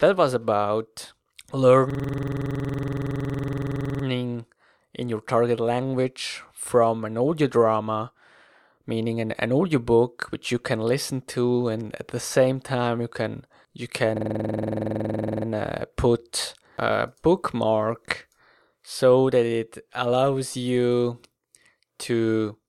that was about learning in your target language from an audio drama, meaning an, an audiobook which you can listen to, and at the same time, you can you can uh, put a bookmark so that it allows you to